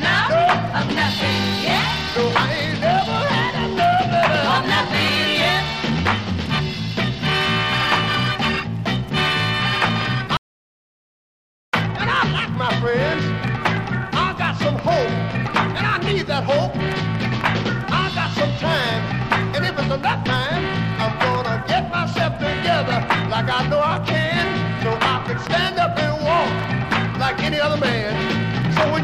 enough no. of nothing yet. No, I ain't